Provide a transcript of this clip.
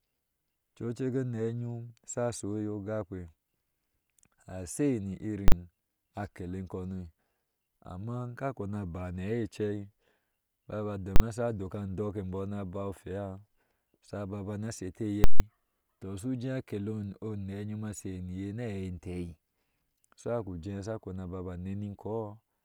cycek enaa yom sha sho eya gakne asai ni irin akele inkɔɔ no, amma ka kpene ba na aei ecei baba domin sha dok a dok embɔɔ na bai owhei shababe na aseti enyɛɛ tɔ shu de akele obee yim a sheniye na aɛi ente, shu cik kujee a ba kpena aneni inkɔɔ